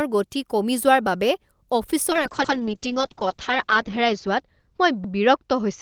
গতি কমি যোৱাৰ বাবে অফিচৰ এখন মিটিঙত কথাৰ আঁত হেৰাই যোৱাত মই বিৰক্ত হৈছিলোঁ।